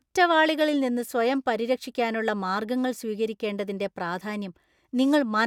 കുറ്റവാളികളിൽ നിന്ന് സ്വയം പരിരക്ഷിക്കാനുള്ള മാർഗങ്ങൾ സ്വീകരിക്കേണ്ടതിന്‍റെ പ്രാധാന്യം നിങ്ങൾ